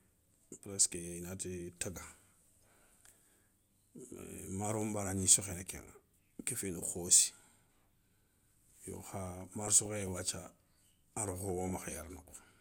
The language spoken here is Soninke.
Presque inati taga maro nbanagni sokhéné kéŋa, kéfini khossi yo kha maro sokhéyé wathia a rokho wo makha yéré nokhou,